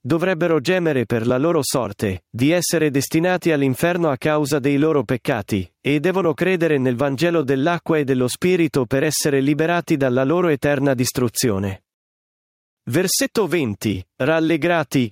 dovrebbero gemere per la loro sorte, di essere destinati all'inferno a causa dei loro peccati, e devono credere nel Vangelo dell'acqua e dello Spirito per essere liberati dalla loro eterna distruzione. Versetto 20. Rallegrati,